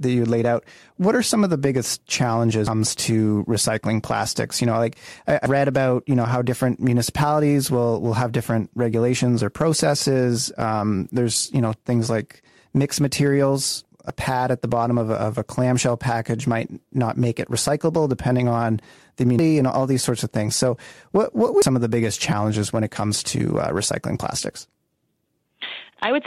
that you laid out. What are some of the biggest challenges comes to recycling plastics? You know, like I, read about you know how different municipalities will will have different regulations or processes. Um, there's you know things like mixed materials pad at the bottom of a, of a, clamshell package might not make it recyclable, depending on the municipality and all these sorts of things. So, what what would some of the biggest challenges when it comes to uh, recycling plastics? I would